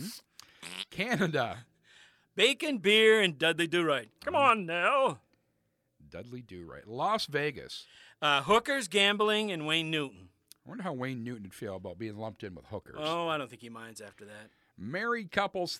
Canada. Bacon, beer, and Dudley Do Right. Come on now. Dudley Do Right. Las Vegas. Uh, hookers, gambling, and Wayne Newton. I wonder how Wayne Newton would feel about being lumped in with hookers. Oh, I don't think he minds after that. Married couples